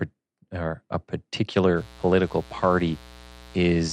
or a particular political party is